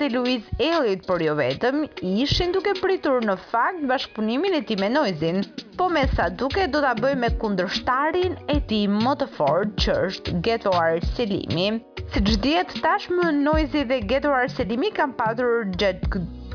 e Luiz Elliot, por jo vetëm, ishin duke pritur në fakt bashkëpunimin e tij me Noizin po me sa duke do të bëj me kundrështarin e ti më të fort që është Geto Arselimi. Si që djetë tashmë, nojzi dhe Geto Arselimi kam patur gjithë këture